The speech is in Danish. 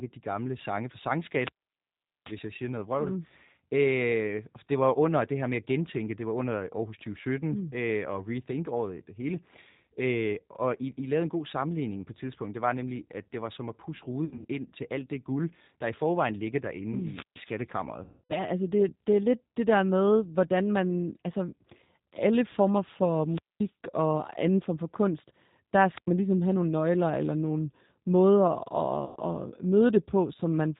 de gamle sange fra sangskatten, jeg siger noget vrøvl. Mm. Øh, det var under det her med at gentænke, det var under Aarhus 2017 mm. øh, og Rethink-året det hele. Øh, og I, I lavede en god sammenligning på et tidspunkt. Det var nemlig, at det var som at pusse ruden ind til alt det guld, der i forvejen ligger derinde skattekammeret. altså det, det er lidt det der med, hvordan man... Altså alle former for og anden form for kunst der skal man ligesom have nogle nøgler eller nogle måder at, at møde det på, som man